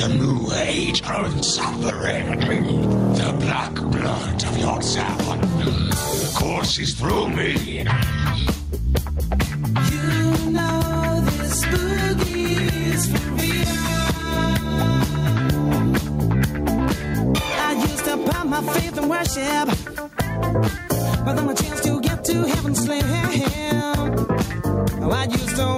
a new age of suffering. The black blood of Yogg-Saron courses through me